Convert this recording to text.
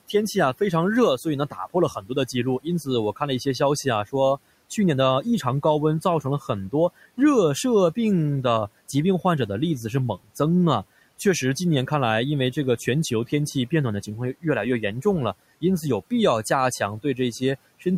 天气啊非常热，所以呢打破了很多的记录。因此我看了一些消息啊，说去年的异常高温造成了很多热射病的疾病患者的例子是猛增啊。确实，今年看来因为这个全球天气变暖的情况越来越严重了，因此有必要加强对这些身